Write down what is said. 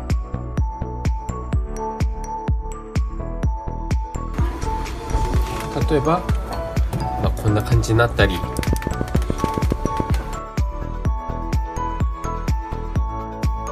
例えば、まあ、こんな感じになったり